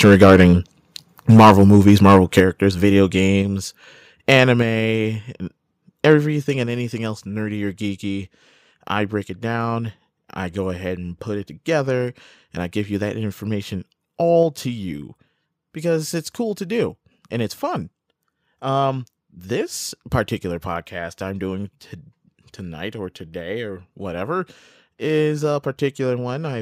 regarding Marvel movies, Marvel characters, video games, anime, and everything and anything else nerdy or geeky. I break it down, I go ahead and put it together, and I give you that information all to you because it's cool to do and it's fun. Um, this particular podcast I'm doing t- tonight or today or whatever is a particular one